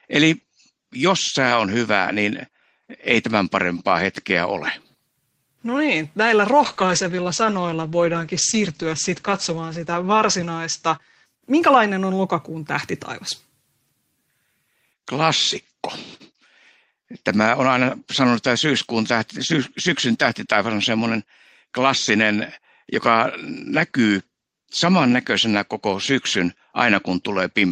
Eli jos sää on hyvä, niin ei tämän parempaa hetkeä ole. No niin, näillä rohkaisevilla sanoilla voidaankin siirtyä sitten katsomaan sitä varsinaista. Minkälainen on lokakuun tähtitaivas? Klassikko. Tämä on aina sanonut, että syyskuun tähti, sy, syksyn tähtitaivas on semmoinen klassinen, joka näkyy samannäköisenä koko syksyn aina kun tulee